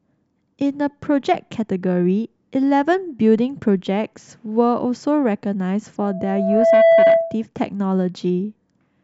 in the Project category eleven building projects were also recognised for their use of productive technology